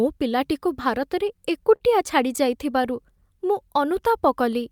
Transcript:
ମୋ ପିଲାଟିକୁ ଭାରତରେ ଏକୁଟିଆ ଛାଡ଼ି ଯାଇଥିବାରୁ ମୁଁ ଅନୁତାପ କଲି।